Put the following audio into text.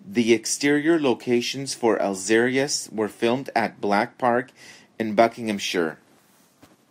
The exterior locations for Alzarius were filmed at Black Park in Buckinghamshire.